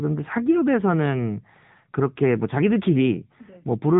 그런데 사기업에서는 그렇게 뭐 자기들끼리 네. 뭐 부르는